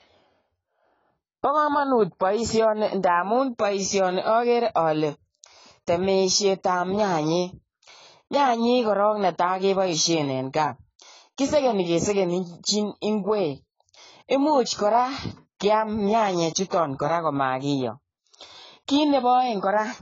bo kamanut boisioni amu boisioni agere ale temisiet ab nyayek , nyanyek netai keboisheneng kaa . kiboisien eng kesenitiet ab nyanyek komakiyoo .